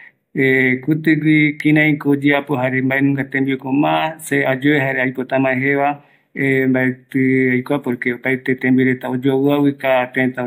kutigui kireiko oyeapo jare mbaenunga tembiu ko ma ayue jare aipota amae jeva mbaeti aikua, porque opaete tembiureta oyuavi cada teta